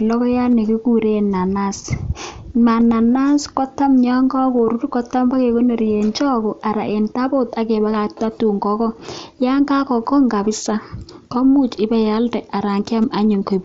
lokoek nekikure nanasiat koya kokarur kekonori ing taput anan ko store akoi kokony kabisa komuch pekealda ing